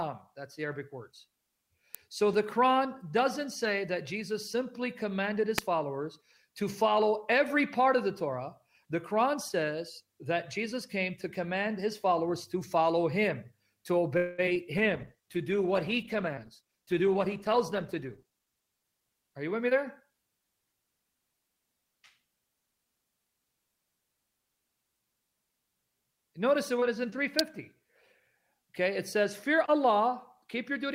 That's the Arabic words. So the Quran doesn't say that Jesus simply commanded his followers to follow every part of the Torah. The Quran says that Jesus came to command his followers to follow him, to obey him, to do what he commands, to do what he tells them to do. Are you with me there? Notice what is in 350. Okay, it says, Fear Allah, keep your duty